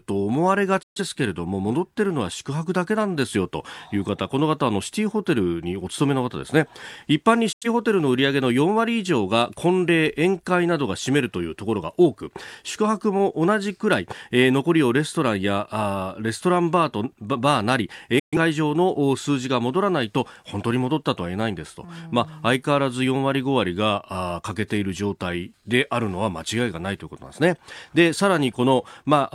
と思われがちすけれども、戻ってるのは宿泊だけなんですよという方、この方、あの、シティホテルにお勤めの方ですね。一般にシィホテルの売り上げの4割以上が婚礼、宴会などが占めるというところが多く、宿泊も同じくらい、えー、残りをレストランや、あレストランバーと、バーなり、宴会場の数字が戻らないと、本当に戻ったとは言えないんですと。まあ、相変わらず4割5割が、あ欠けている状態であるのは間違いがないということなんですね。ね。で、さらにこの、ま